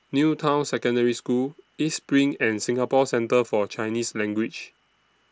New Town Secondary School East SPRING and Singapore Centre For Chinese Language